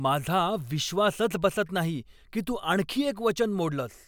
माझा विश्वासच बसत नाही की तू आणखी एक वचन मोडलंस.